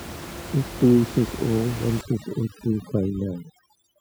eight two six O one six eight two five nine